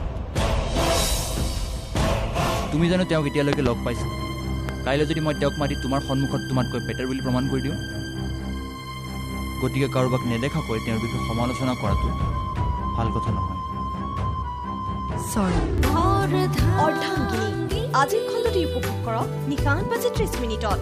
তুমি জানো তেওঁক এতিয়ালৈকে লগ পাইছা কাইলৈ যদি মই তেওঁক মাতি তোমাৰ সন্মুখত তোমাতকৈ বেটাৰ বুলি প্ৰমাণ কৰি দিওঁ গতিকে কাৰোবাক নেদেখাকৈ তেওঁৰ বিষয়ে সমালোচনা কৰাটো ভাল কথা নহয় আজিৰ খণ্ডটি উপভোগ কৰক নিশা আঠ বাজি ত্ৰিছ মিনিটত